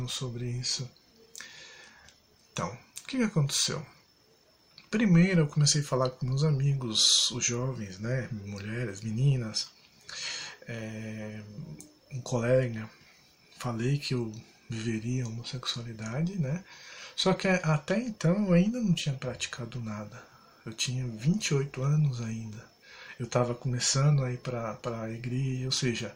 sobre isso. Então, o que aconteceu? Primeiro eu comecei a falar com meus amigos, os jovens, né, mulheres, meninas, é, um colega, falei que eu viveria homossexualidade, né, só que até então eu ainda não tinha praticado nada, eu tinha 28 anos ainda, eu estava começando a ir para a igreja, ou seja,